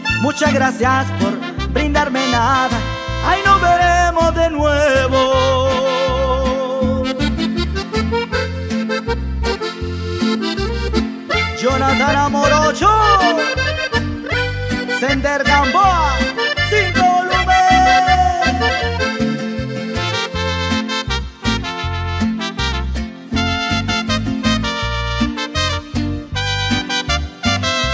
Muchas gracias por brindarme nada, ahí nos veremos de nuevo. Amor Morocho, Sender Gamboa, sin volumen.